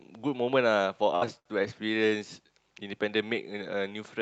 good moment ah for us to experience independent make uh uh new